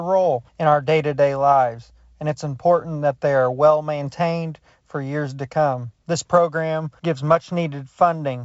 role in our day to day lives, and it's important that they are well maintained for years to come. This program gives much needed funding